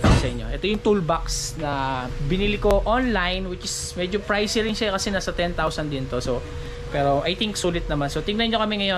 ko sa inyo. Ito yung toolbox na binili ko online which is medyo pricey rin siya kasi nasa 10,000 din to. So, pero I think sulit naman. So tingnan nyo kami ngayon